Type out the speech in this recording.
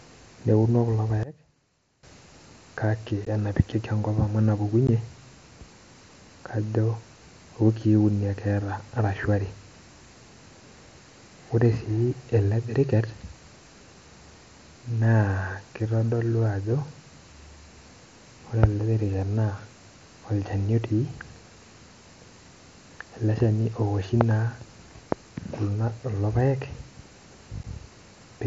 Neuno kulo paek, kake enapikieki enkop amu enapukunye, kajo iukii uni ake eeta arashu are. Ore si ele diriket, naa kitodolu ajo, ore ele diriket naa olchani otii, ele shani oshi naa kulo paek,